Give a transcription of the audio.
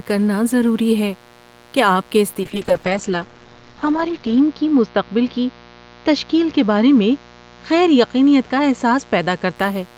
کرنا ضروری ہے کہ آپ کے استعفے کا فیصلہ ہماری ٹیم کی مستقبل کی تشکیل کے بارے میں غیر یقینیت کا احساس پیدا کرتا ہے،